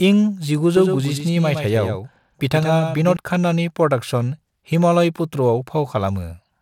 इं 1997 माइथायाव बिथाङा बिनोद खन्नानि प्रोडक्शन हिमालय पुत्रआव फाव खालामो।